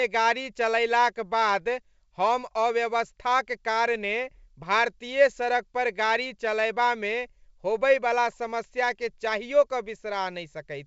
गाड़ी चलयलाक बाद हम अव्यवस्थाक कारणे भारतीय सड़क पर गाड़ी चलयबामे होबयवला समस्याकेँ चाहियो कऽ बिसरा नहि सकैत